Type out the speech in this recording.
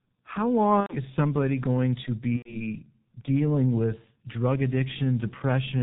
how long is somebody going to be dealing with drug addiction, depression,